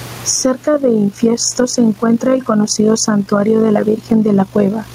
Cerca de Infiesto se encuentra el conocido Santuario de la Virgen de la Cueva.